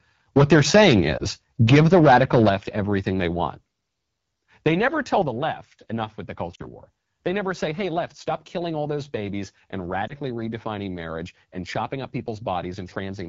what they're saying is give the radical left everything they want. They never tell the left enough with the culture war. They never say, hey, left, stop killing all those babies and radically redefining marriage and chopping up people's bodies and transing